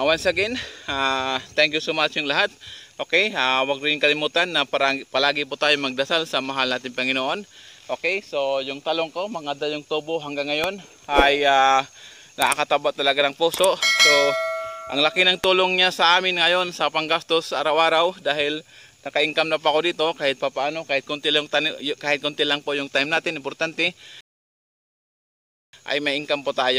once again, uh, thank you so much yung lahat. Okay, uh, ah, wag rin kalimutan na parang, palagi po tayo magdasal sa mahal natin Panginoon. Okay, so yung talong ko, mga dayong tubo hanggang ngayon ay uh, nakakataba talaga ng puso. So, ang laki ng tulong niya sa amin ngayon sa panggastos araw-araw dahil naka-income na pa ako dito kahit papaano, kahit konti lang kahit konti lang po yung time natin, importante ay may income po tayo,